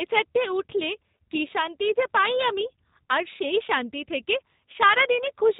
চারটে উঠলে কি শান্তি যে পাই আমি আর সেই শান্তি থেকে সারাদিনই খুশি